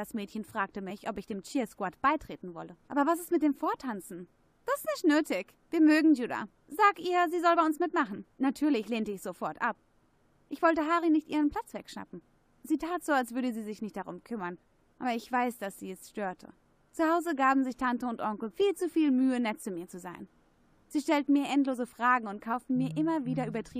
das Mädchen fragte mich, ob ich dem Cheer Squad beitreten wolle. Aber was ist mit dem Vortanzen? Das ist nicht nötig. Wir mögen Judah. Sag ihr, sie soll bei uns mitmachen. Natürlich lehnte ich sofort ab. Ich wollte Harry nicht ihren Platz wegschnappen. Sie tat so, als würde sie sich nicht darum kümmern. Aber ich weiß, dass sie es störte. Zu Hause gaben sich Tante und Onkel viel zu viel Mühe, nett zu mir zu sein. Sie stellten mir endlose Fragen und kauften mir immer wieder übertriebene